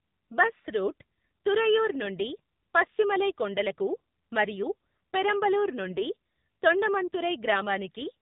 bus route Thuraiyur నుండి పచ్చిమలై కొండలకు మరియు పెరంబలూర్ నుండి తొండమన్తురై గ్రామానికి